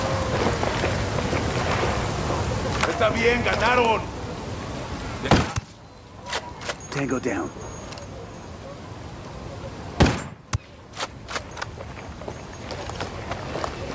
Está bien, ganaron. Tango down.